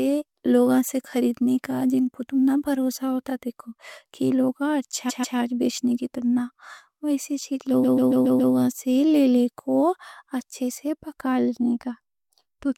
لوگا سے خریدنے کا جن کو تمناں بھروسہ ہوتا، دیکھو کہ لوگا اچھا بیچنے کی طرح نہ، وہ ایسے چھت لوگا سے لے لے کو، اچھے سے پکا لینے کا، تو